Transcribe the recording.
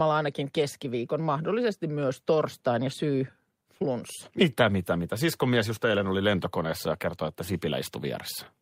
ainakin keskiviikon, mahdollisesti myös torstain ja syy flunssa. Mitä, mitä, mitä? Siskomies just eilen oli lentokoneessa ja kertoi, että Sipilä istui vieressä.